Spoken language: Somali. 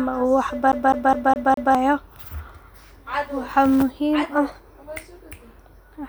ama u wax barayo